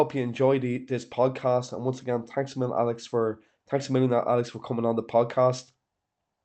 hope you enjoyed the, this podcast. And once again, thanks a million, Alex, for thanks a million, Alex, for coming on the podcast.